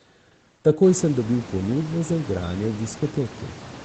Takoj sem dobil ponudbo za igranje v diskoteki.